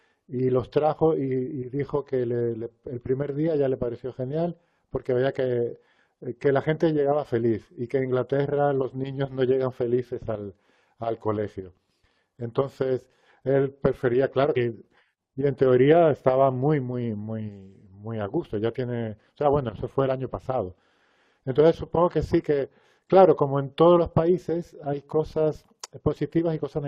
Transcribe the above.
y los trajo y, y dijo que le- le- el primer día ya le pareció genial porque veía que, eh, que la gente llegaba feliz y que en Inglaterra los niños no llegan felices al, al colegio. Entonces, él prefería, claro, y, y en teoría estaba muy, muy, muy, muy a gusto. Ya tiene, o sea, bueno, eso fue el año pasado. Entonces supongo que sí que, claro, como en todos los países hay cosas positivas y cosas